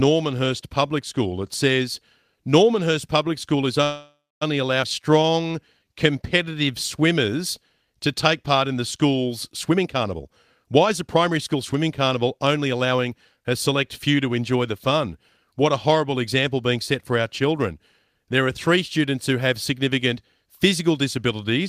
Normanhurst Public School. It says Normanhurst Public School is only allowing strong, competitive swimmers to take part in the school's swimming carnival. Why is a primary school swimming carnival only allowing a select few to enjoy the fun? What a horrible example being set for our children. There are three students who have significant physical disabilities